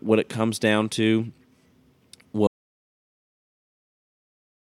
what it comes down to was